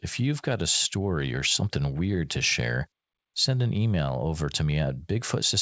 If you've got a story or something weird to share, send an email over to me at bigfootsociety